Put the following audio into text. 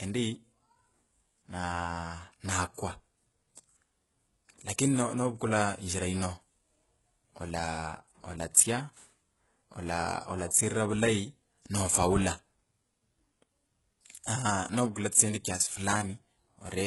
endi na nakwa. Lakini no novukula injira ino ola olatsya. ola olatsirira vulayi no fault. novukula this endi fulani ore